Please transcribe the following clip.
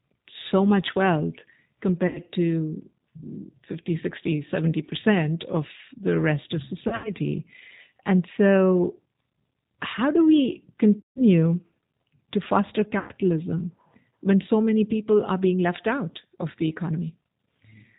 so much wealth compared to 50, 60, 70% of the rest of society. And so, how do we continue to foster capitalism when so many people are being left out of the economy?